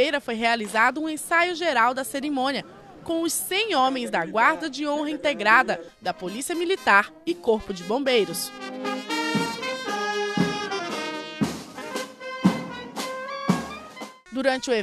foi realizado um ensaio geral da cerimônia, com os 100 homens da Guarda de Honra Integrada, da Polícia Militar e Corpo de Bombeiros. Durante o